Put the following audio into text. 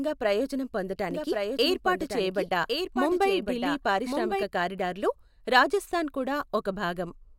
ప్రయోజనం పొందటానికి ఏర్పాటు చేయబడ్డ ముంబై ఢిల్లీ పారిశ్రామిక కారిడార్లో రాజస్థాన్ కూడా ఒక భాగం.